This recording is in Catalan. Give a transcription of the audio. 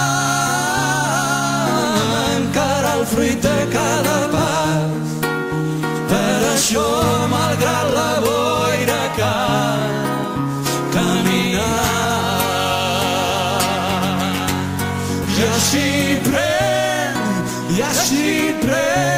fruit de cada i així